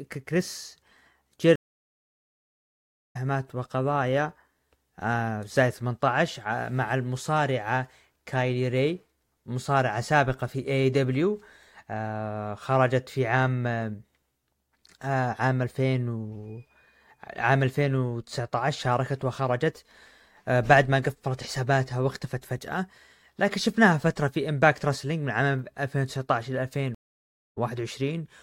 كريس جيريكو اتهامات وقضايا آه زي 18 مع المصارعة كايلي ري مصارعة سابقة في e اي آه، دبليو خرجت في عام عام 2000 و عام 2019 شاركت وخرجت آه، بعد ما قفلت حساباتها واختفت فجأة لكن شفناها فترة في امباكت رسلينج من عام 2019 إلى 2021